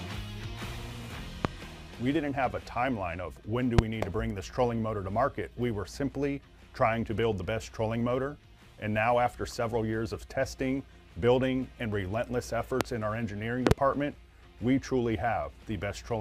We didn't have a timeline of when do we need to bring this trolling motor to market. We were simply trying to build the best trolling motor. And now after several years of testing, building, and relentless efforts in our engineering department, we truly have the best trolling